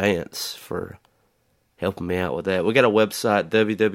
advance for helping me out with that. We got a website,